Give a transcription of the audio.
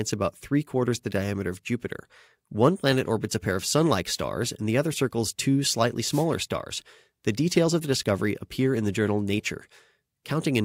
about three quarters the diameter of Jupiter. One planet orbits a pair of sun like stars, and the other circles two slightly smaller stars. The details of the discovery appear in the journal Nature. Counting